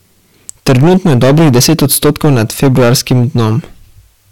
Trenutno je dobrih deset odstotkov nad februarskim dnom.